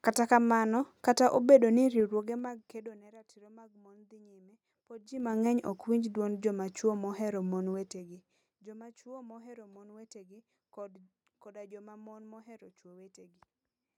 Kata kamano, kata obedo ni riwruoge mag kedo ne ratiro mag mon dhi nyime, pod ji mang'eny ok winj dwond joma chwo mohero mon wetegi, joma chwo mohero mon wetegi, koda joma mon mohero chwo wetegi.